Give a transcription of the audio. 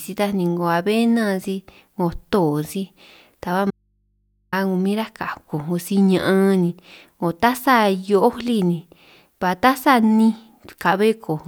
si ta ni 'ngo abena, si 'ngo to, si ta ba min ráj kooj 'ngo si ñaan ni, 'ngo tasa hio'ó lí ba tasa nninj ka'be koo